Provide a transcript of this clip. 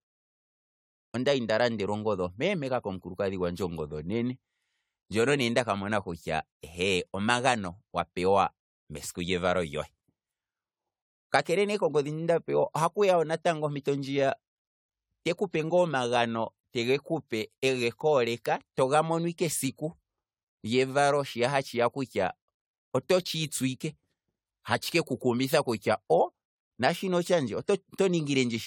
ondali nda landelwa ongodhi ompeempeka komukulukadhi gwandje ongodhi onene, ngono ne ndaka mona kutya omagano ehee, omagano nda pewa mesiku lyevalo lyohe, ka kele ne kongodhi ndji nda pewa, ohakuya wo ompito ndjiya tekupe ngaa omagano tekupe egeku oleka, toga mono ike esiku lyevalo shi hatshiya kutya oto tshiitsu ike, hatshi keku kumitha kutya, naashika otshandje, oto ningilendje